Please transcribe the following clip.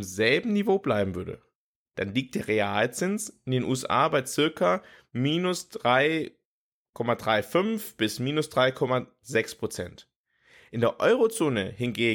demselben Niveau bleiben würde, dann liegt der Realzins in den USA bei circa minus 3,35 bis minus 3,6 Prozent. In der Eurozone hingegen